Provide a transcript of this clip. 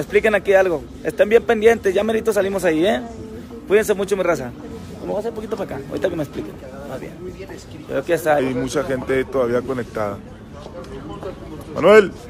expliquen aquí algo. Estén bien pendientes, ya merito salimos ahí, ¿eh? Cuídense mucho, mi raza. Vamos a hacer poquito para acá, ahorita que me expliquen. Más bien. Creo que está ahí mucha gente todavía conectada. Manuel.